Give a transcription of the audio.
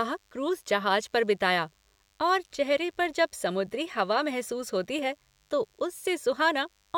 cruise जहाज पर बिताया, और चेहरे पर जब समुद्री हवा महसूस होती है तो उससे सुहाना